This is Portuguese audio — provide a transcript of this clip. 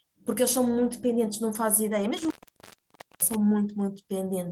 Porque eles são muito dependentes, não fazes ideia, mesmo muito, muito dependentes